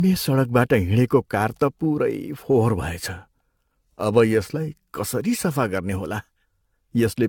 सडकबाट हिँडेको कार त पुरै फोहोर भएछ। अब यसलाई कसरी सफा गर्ने होला? यसले